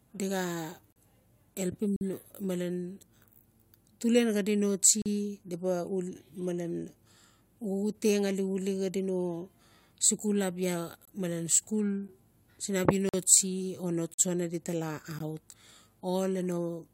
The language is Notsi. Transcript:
di xaa alpim no tulen xadi no tsi di baa xuxute xali uuli xadi no sixul abia sxul abia no tsi o no tsaona bia di taa laa aut o no